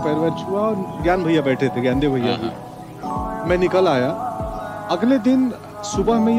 पैर वैर छुआ और ज्ञान भैया बैठे थे ज्ञानदेव भैया हाँ, हाँ। मैं निकल आया अगले दिन सुबह में